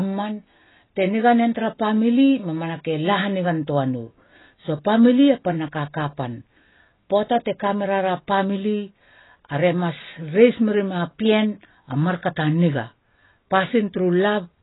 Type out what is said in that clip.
gavman. Te niga nen tra pamili, mamanaka iahana nigan töa nou. So pamili a pana ka kapan. Poata te ka mera ra pamili, ara e mas reis merima pien a markato a niga. Pasin turu lav